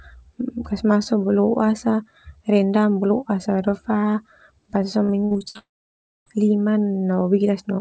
kasih masuk boloas ah, rendam boloas ah do fa basa so mengucak liman no bilas no